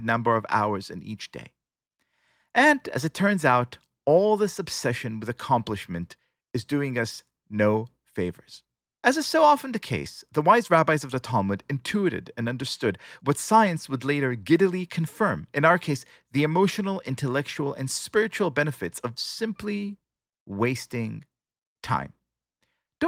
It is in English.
number of hours in each day. And as it turns out, all this obsession with accomplishment is doing us no favors. As is so often the case, the wise rabbis of the Talmud intuited and understood what science would later giddily confirm, in our case, the emotional, intellectual, and spiritual benefits of simply wasting time.